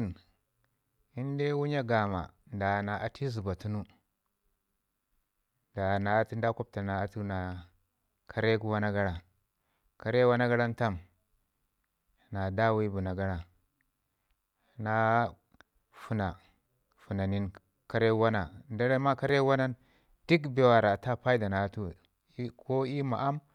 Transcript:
in de wun'ya gama nda ya na atu zəba tun da ya na dtu nda gwapta na atu na kare wana gara. Kare wana gara nin tam? na dawai bəna gara, na fəna fənanin kare wana. Nda ramma kare wana nin duk bee atu a paida na atu ko ii ma aam